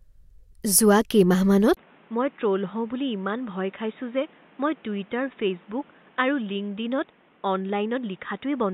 যোৱা কেইমাহমানত মই ট্ৰ'ল হওঁ বুলি ইমান ভয় খাইছোঁ যে মই টুইটাৰ ফে'চবুক আৰু লিংকডইনত অনলাইনত লিখাটোৱেই